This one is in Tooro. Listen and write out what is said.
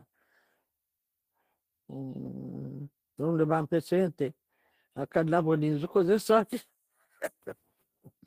rundi bampe sente kadi nabwo, nenzikosesa